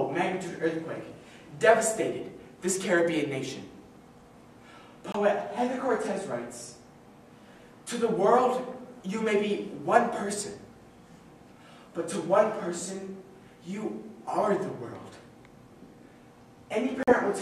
magnitude earthquake devastated this Caribbean nation. Poet Heather Cortez writes, To the world, you may be one person, but to one person, you are the world. Any parent will